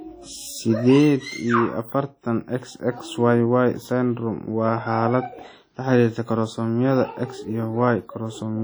Sided iyi afartan, XXYY syndrome waa xaalad la xiriirta koromosoomyada X iyo Y (kormosoomyada